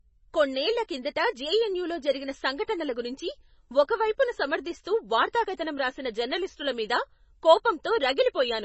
కొన్నేళ్ళ కిందట జెఎన్యులో జరిగిన సంఘటనల గురించి ఒక వైపును సమర్ధిస్తూ వార్తాకథనం రాసిన జర్నలిస్టుల మీద కోపంతో రగిలిపోయాను.